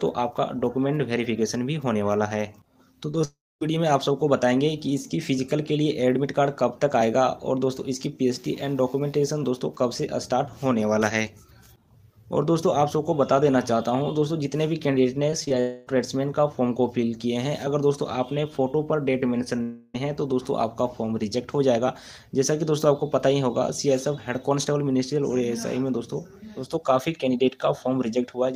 दोस्तों आपका document verification भी होने वाला है तो दोस्तों वीडियो में आप सबको बताएंगे कि इसकी फ़िजिकल के लिए एडमिट कार्ड कब तक आएगा और दोस्तों इसकी पीएसटी एंड डॉक्यूमेंटेशन दोस्तों कब से स्टार्ट होने वाला है और दोस्तों आप सबको बता देना चाहता हूँ दोस्तों जितने भी कैंडिडेट ने सी आई ट्रेड्समैन का फॉर्म को फिल किए हैं अगर दोस्तों आपने फ़ोटो पर डेट मेंशन हैं तो दोस्तों आपका फॉर्म रिजेक्ट हो जाएगा जैसा कि दोस्तों आपको पता ही होगा C I sub head constable ministerial और एस आई में दोस्तों दोस्तों काफ़ी कैंडिडेट का फॉर्म रिजेक्ट हुआ है